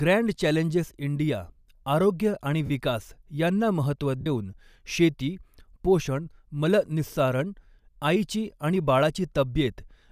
grand challenges India आरोग्य आणि विकास यांना महत्त्व देऊन शेती, पोषण, मलःनिस्सारण, आईची आणि बाळाची तब्येत